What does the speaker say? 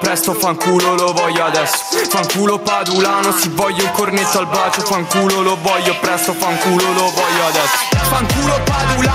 presto, fanculo lo voglio adesso Fanculo padulano, si voglio un cornetto al bacio Fanculo lo voglio presto, fanculo lo voglio adesso Fanculo padulano,